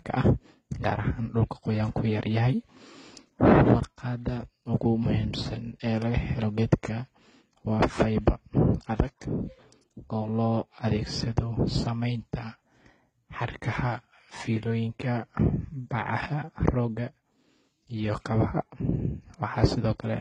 ah, gaar ahaan dhulka qoyaanku yar yahay. Warqadda ugu muhiimsan ee laga helo geedkan waa \fiber\ adag oo loo adeegsado samaynta xadhkaha, fiilooyinka, bacaha, rooga iyo kabaha. Waxaa sidoo kale